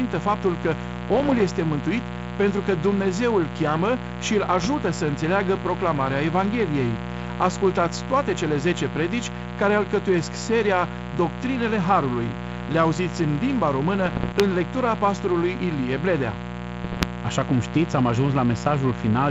faptul că omul este mântuit pentru că Dumnezeu îl cheamă și îl ajută să înțeleagă proclamarea Evangheliei. Ascultați toate cele 10 predici care alcătuiesc seria Doctrinele Harului. Le auziți în limba română în lectura pastorului Ilie Bledea. Așa cum știți, am ajuns la mesajul final